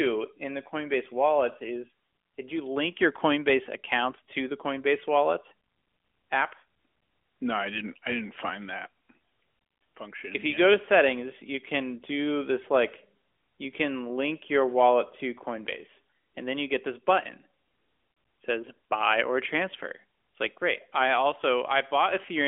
do in the Coinbase Wallet is did you link your Coinbase account to the Coinbase Wallet app? No, I didn't. I didn't find that function. If you yet. go to settings, you can do this like you can link your wallet to Coinbase, and then you get this button. It says buy or transfer. It's like great. I also I bought Ethereum